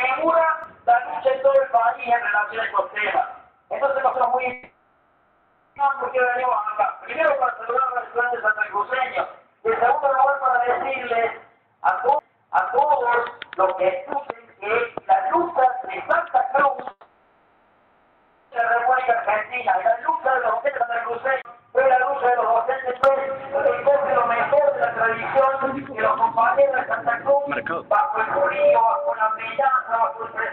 prefigura la lucha en todo el país en relación a estos temas. Entonces nos nosotros muy preguntaban por qué venimos acá. Primero para saludar a los estudiantes santacruceños. Y en segundo lugar para decirles a todos los que escuchen que la lucha de Santa Cruz la República Argentina, es la lucha de los fue la lucha de los docentes, fue lo mejor de la tradición que los compañeros de Santa Cruz, bajo el frío, bajo la amenaza, bajo el